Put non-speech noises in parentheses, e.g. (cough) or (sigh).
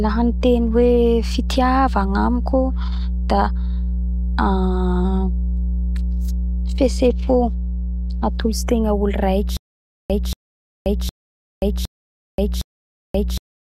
La ny teny hoe fitiava agnamiko da (hesitation) fihetse-po atolotsy tegna olo raiky